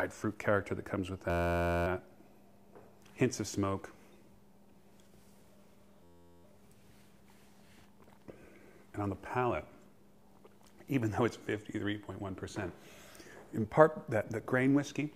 fruit character that comes with that. Hints of smoke. And on the palate, even though it's 53.1%. In part, that the grain whiskey